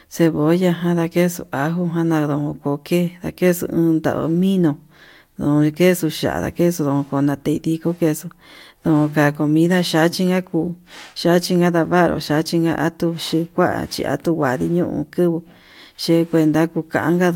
cebolla, ndakexu ajo jan ndanun koke ndakexu uun ndau mino ndo'o ndakexu ya'á ndakexu onatediko kexo'o ndon jan comida yachinga kuu yachinga ndavanro ndachinga atuchi kuachi atu nguadi ñon kuu che kuenka kuu kuanda